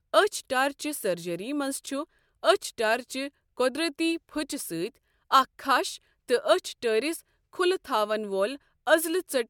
أچھ ٹارچہ سرجری منز چُھ أچھ ٹارۍ چِہ قدرتی پھُچہ سۭتۍ اکھ کَھش تہٕ أچھ ٹٲرِس کُھلہٕ تھاون وول عضلہٕ ژٔٹِتھ